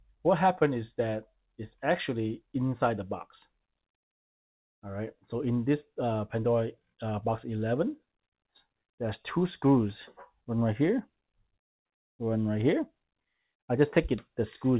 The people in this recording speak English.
what happened is that it's actually inside the box. All right, so in this uh, Pandora uh, box 11, there's two screws, one right here, one right here. I just take it, the screws